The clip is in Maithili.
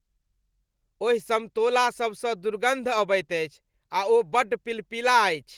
ओहि समतोला सब सँ दुर्गन्ध अबैत अछि आ ओ बड्ड पिलपिला अछि।